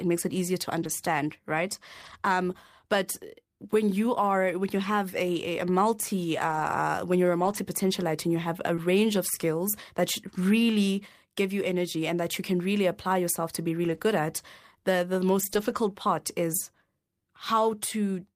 It makes it easier to understand, right? Um, but when you are when you have a, a multi uh, uh, when you're a multi potentialite and you have a range of skills that really give you energy and that you can really apply yourself to be really good at the the most difficult part is how to